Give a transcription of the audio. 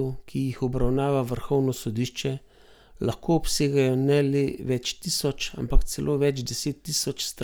ki jih obravnava vrhovno sodišče, lahko obsegajo ne le več tisoč, ampak celo več deset tisoč